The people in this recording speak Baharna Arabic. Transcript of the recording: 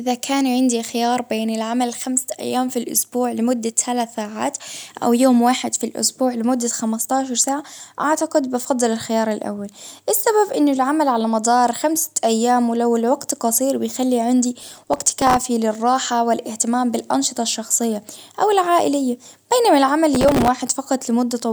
إذا كان عندي خيار بين العمل خمس أيام في الإسبوع لمدة ثلاث ساعات، أو يوم واحد في الإسبوع لمدة خمسة عشر ساعة، أعتقد بفضل الخيار الاول، السبب إنه العمل على مدار خمسة أيام ولو الوقت قصير بيخلي عندي وقت كافي للراحة والإهتمام بالأنشطة الشخصية، أو بينما العمل يوم واحد فقط لمدة